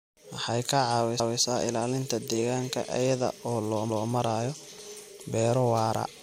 Waxay ka caawisaa ilaalinta deegaanka iyada oo loo marayo beero waara.